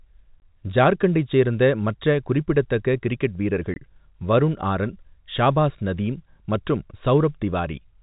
ஜார்க்கண்டைச் சேர்ந்த மற்ற குறிப்பிடத்தக்க கிரிக்கெட் வீரர்கள் வருண் ஆரன், ஷாபாஸ் நதீம், மற்றும் சவுரப் திவாரி.